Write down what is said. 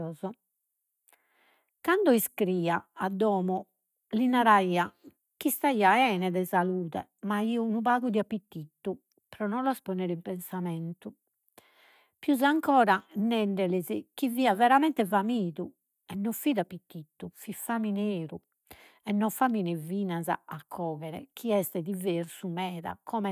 Cando iscriio a domo lis naraio chi istaio 'ene de salude ma aio unu pagu de appititu, pro no los ponere in pensamenta. Pius ancora nendelis chi fia veramente famidu e no fit appititu, fit famine 'eru, e no famine finas a chi est diversu meda, comente